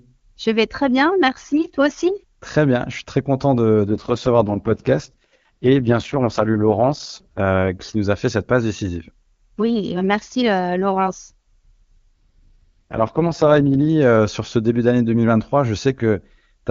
Je vais très bien, merci. Toi aussi Très bien, je suis très content de, te recevoir dans le podcast. Et bien sûr, on salue Laurence euh, qui nous a fait cette passe décisive. Oui, merci euh, Laurence. Alors, comment ça va, Émilie, euh, sur ce début d'année 2023 Je sais que tu